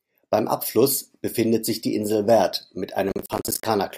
Beim Abfluss befindet sich die Insel Werd mit einem Franziskanerkloster.